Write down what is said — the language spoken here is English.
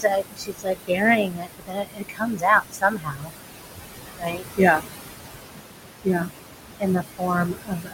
to, she's like burying it, but then it, it comes out somehow, right? Yeah. Yeah. In the form of a